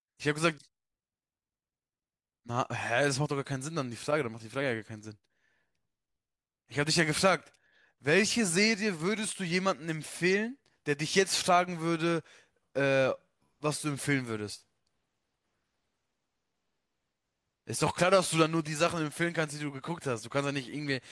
Ich hab gesagt, na, hä, das macht doch gar keinen Sinn dann, die Frage, dann macht die Frage ja gar keinen Sinn. Ich hab dich ja gefragt, welche Serie würdest du jemandem empfehlen, der dich jetzt fragen würde, äh, was du empfehlen würdest? Ist doch klar, dass du dann nur die Sachen empfehlen kannst, die du geguckt hast. Du kannst ja nicht irgendwie